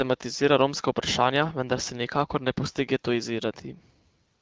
tematizira romska vprašanja, vendar se nikakor ne pusti getoizirati.